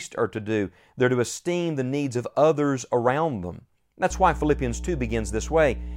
are to do. They're to esteem the needs of others around them. That's why Philippians 2 begins this way